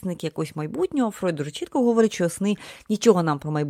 якогось майбутнього. Фройд дуже чітко говорить, що сни нічого нам про